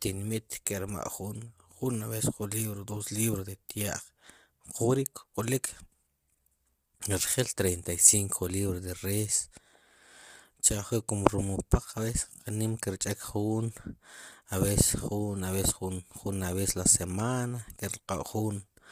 ptinmit kerma' jun aves jun aves dos libra de ty'aj jwi k'olik rjil treinta y cinko libra de res cha ajwi komo rum wu poq aves qa nim kerch'ek jun aves jun aves jun la semana ke rlq'o jun